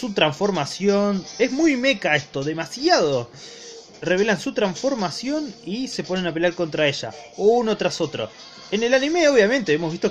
su transformación. Es muy meca esto, demasiado revelan su transformación y se ponen a pelear contra ella, uno tras otro. En el anime obviamente hemos visto